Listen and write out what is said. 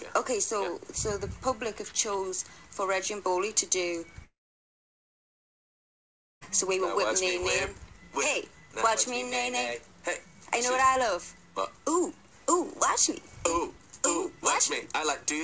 Yeah. Okay, so yeah. so the public have chose for Reggie and Bollie to do so we were Whip Nae Nae. Whip, Hey, no, watch, watch me Nae Nae. Hey. I know what I love. What? Ooh, ooh, watch me. Ooh. Oh, watch me. I like do